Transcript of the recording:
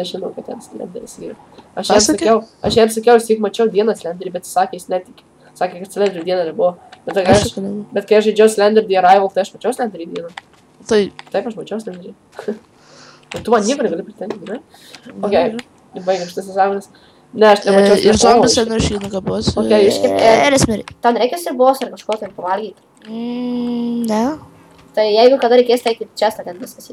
nežino, kad ten slenderis yra. Aš jam sakiau, aš jam sakiau, aš tik mačiau vieną slenderį, bet jis sakė, jis netikė. Sakė, kad slenderio diena nebuvo. Bet, aš, bet kai aš žaidžiau slenderį, tai aš mačiau slenderį dieną. Tai. Taip, aš mačiau slenderį. Tu man nieko negali pritenti, ne? Okei, okay. Tai baigiam šitas egzaminas. Ne, aš nemačiau. E, ir zombis ant aš jį nukabos. Okei, okay, iškaip. E, ir e, esmirį. Tau nereikia sriubos ar kažko tai pavalgyti? Mm, ne. Tai jeigu kada reikės, tai kaip čia ten viskas